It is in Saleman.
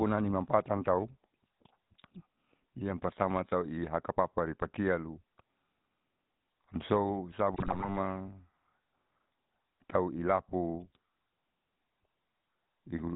sabunamni manfaatan tau yang pertama tau ihakapapari pakialu amsousa unamnuma tau ilapo